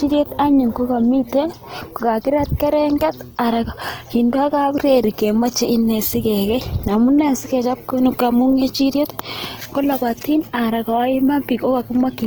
anyun komamiten kokarit kerenget ak kindo kapreri kemache inei sigegeingamun ngechirek kolabatin okakimakingei